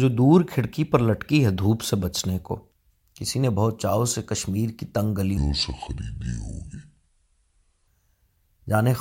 जो दूर खिड़की पर लटकी है धूप से बचने को किसी ने बहुत चाव से कश्मीर की तंग गलियों से खरीदी होगी जाने